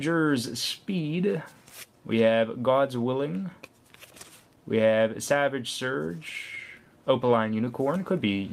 Speed. We have God's Willing. We have Savage Surge, Opaline Unicorn, could be